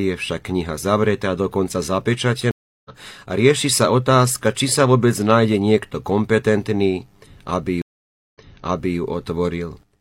je však kniha zavretá, dokonca zapečatená a rieši sa otázka, či sa vôbec nájde niekto kompetentný, aby ju otvoril.